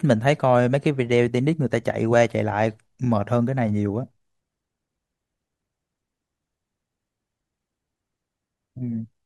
mình thấy coi mấy cái video tennis người ta chạy qua chạy lại mệt hơn cái này nhiều á ừ.